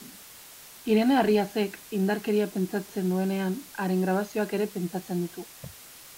Irene Arriasek, indarkeria pentsatzen duenean, haren grabazioak ere pentsatzen ditu.